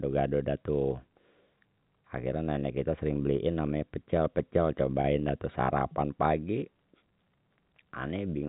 gado-gado dah tuh akhirnya nenek kita sering beliin namanya pecel pecel cobain dah tu sarapan pagi, ane bingung